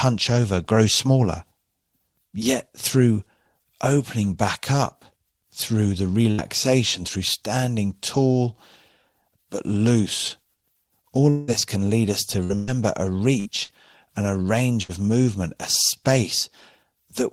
hunch over, grow smaller. Yet through opening back up, through the relaxation, through standing tall but loose, all this can lead us to remember a reach and a range of movement, a space that